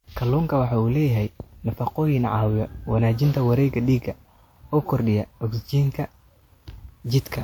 Kalluunku waxa uu leeyahay nafaqooyin caawiya wanaajinta wareegga dhiigga oo kordhiya ogsijiinta jidhka.